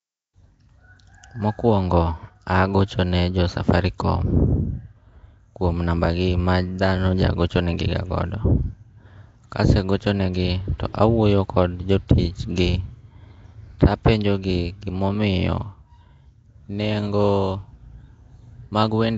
Mokuongo' agochone jo Safaricom kuom number gi ma thano nyalo gochonegiga godo, kasegochonegi to awuoyo kod jo tichgi tapenjogi gima omiyo nengo' mag wende